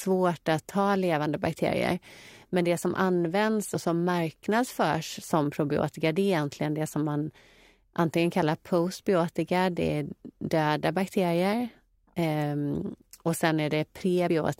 svårt att ha levande bakterier. Men det som används och som marknadsförs som probiotika det är egentligen det som man antingen kallar postbiotika, det är döda bakterier. Ehm, och sen är det prebiotika